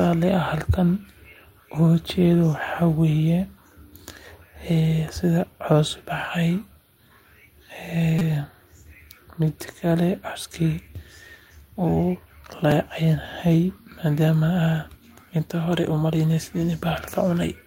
leh aan halkan ooga jeedo waxa waye sida coos baxay cooska wuu kayacanyaha madaama inta hore uu bahal kacune.